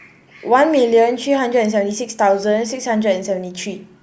one million three hundred and seventy six thousand six hundred and seventy three